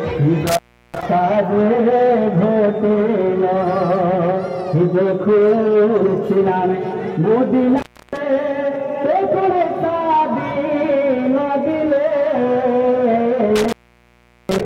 সাজে ঘটেল খুঁজছিলাম মদিনাতে সাদি নদিলে